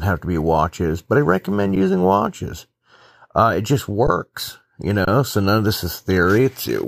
have to be watches, but I recommend using watches. Uh, it just works you know so none of this is theory it's it